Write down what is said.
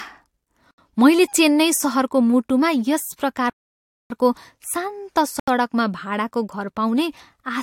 मैले चेन्नई सहरको मुटुमा यस प्रकारको शान्त सडकमा भाडाको घर पाउने